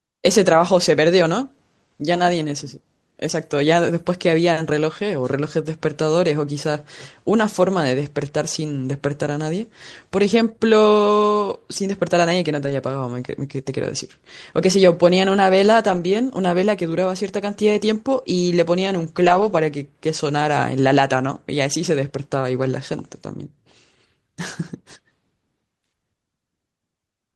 Ese trabajo se perdió, ¿no? Ya nadie necesita. Exacto, ya después que había relojes o relojes despertadores o quizás una forma de despertar sin despertar a nadie. Por ejemplo, sin despertar a nadie que no te haya pagado, me, que- me que- te quiero decir. O qué sé yo, ponían una vela también, una vela que duraba cierta cantidad de tiempo y le ponían un clavo para que, que sonara en la lata, ¿no? Y así se despertaba igual la gente también.